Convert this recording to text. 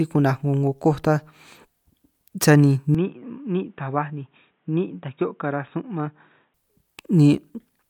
ku'naj ko'ngo koj ta sani níin' níin' taj baj ni níin' ta kihio' karasun man, ni